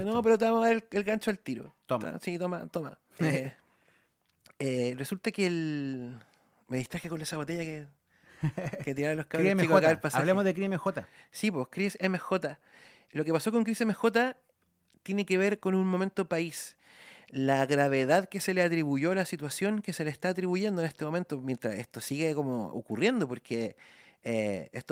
No, pero te vamos a dar el, gancho al tiro. Toma. Sí, toma, toma. Eh, eh, resulta que el. Me distraje con esa botella que que los Hablemos de Chris MJ. Sí, pues Cris MJ. Lo que pasó con Cris MJ tiene que ver con un momento país. La gravedad que se le atribuyó a la situación que se le está atribuyendo en este momento, mientras esto sigue como ocurriendo, porque eh, esto